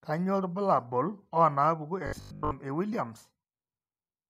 Kainyio irbulabul onaapuku esindirom eWilliams?